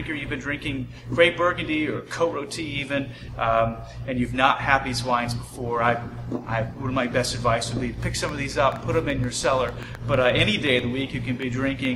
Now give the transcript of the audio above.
you've been drinking Great Burgundy or Côte-Rôtie even, um, and you've not had these wines before, I, I, one of my best advice would be pick some of these up, put them in your cellar. But uh, any day of the week, you can be drinking